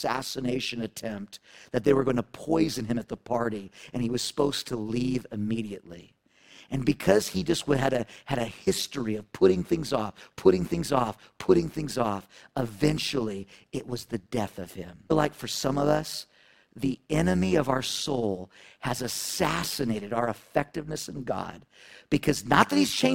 assassination attempt that they were going to poison him at the party, and he was supposed to leave immediately. And because he just had a, had a history of putting things off, putting things off, putting things off, eventually it was the death of him. like for some of us, the enemy of our soul has assassinated our effectiveness in God because not that he's changed